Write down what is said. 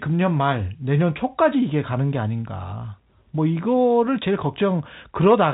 금년 말 내년 초까지 이게 가는 게 아닌가 뭐 이거를 제일 걱정 그러다가